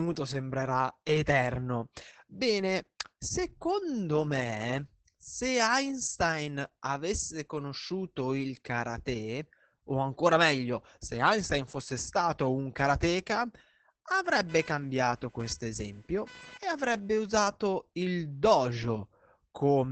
minuto sembrerà eterno. Bene, secondo me se Einstein avesse conosciuto il karate, o ancora meglio, se Einstein fosse stato un karateka, avrebbe cambiato questo esempio e avrebbe usato il dojo come